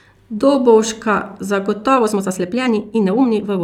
Dobovška, zagotovo smo zaslepljeni in neumni v